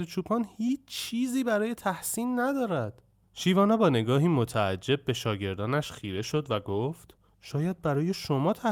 چوپان هیچ چیزی برای تحسین ندارد شیوانا با نگاهی متعجب به شاگردانش خیره شد و گفت شاید برای شما